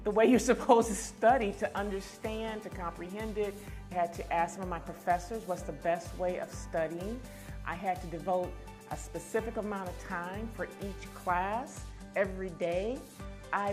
the way you're supposed to study to understand, to comprehend it. I had to ask some of my professors what's the best way of studying. I had to devote a specific amount of time for each class every day. I